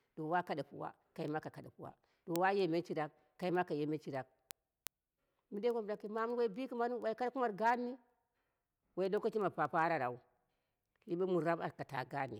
duwowa a tatobo kade puwa kaima aka kaɗe tawa, duwowa anje me shirak kai ma akaye men shirak, mɨndei wom laki mami woi bikɨmani kare kumat gaani woi lokoshi ma papara rau liɓe muni raap aka ta gaani,